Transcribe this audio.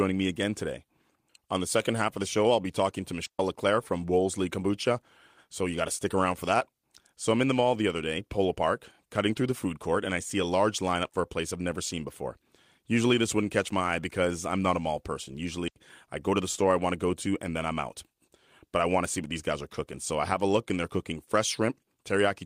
joining me again today. On the second half of the show, I'll be talking to Michelle LeClaire from Wolseley Kombucha, so you got to stick around for that. So I'm in the mall the other day, Polo Park, cutting through the food court, and I see a large lineup for a place I've never seen before. Usually this wouldn't catch my eye because I'm not a mall person. Usually I go to the store I want to go to and then I'm out. But I want to see what these guys are cooking. So I have a look and they're cooking fresh shrimp, teriyaki